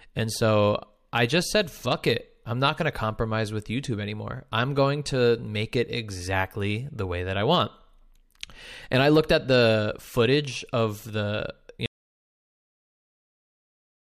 And so I just said, fuck it. I'm not going to compromise with YouTube anymore. I'm going to make it exactly the way that I want. And I looked at the footage of the, you